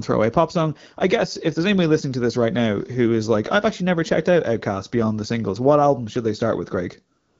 throwaway pop song. I guess if there's anybody listening to this right now who is like, I've actually never checked out OutKast beyond the singles, what album should they start with, Greg?